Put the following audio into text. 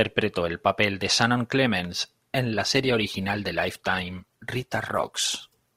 Interpretó el papel de Shannon Clemens en la serie original de Lifetime "Rita Rocks".